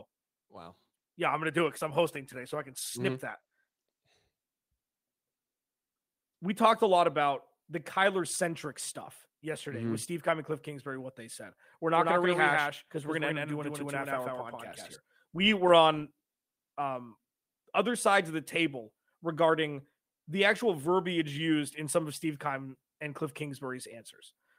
Wow. Yeah, I'm going to do it because I'm hosting today, so I can snip mm-hmm. that. We talked a lot about the Kyler centric stuff yesterday mm-hmm. with Steve Keim and Cliff Kingsbury, what they said. We're not going to rehash because we're going to end up doing a two and a half hour podcast here. We were on um, other sides of the table regarding the actual verbiage used in some of Steve Keim and Cliff Kingsbury's answers.